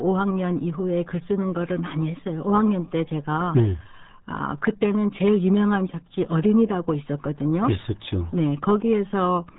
5학년 이후에 글 쓰는 거를 많이 했어요. 5학년 때 제가 네. 아, 그때는 제일 유명한 잡지 어린이라고 있었거든요. 있었죠. 네, 거기에서